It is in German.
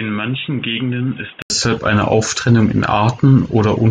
In manchen Gegenden ist deshalb eine Auftrennung in Arten oder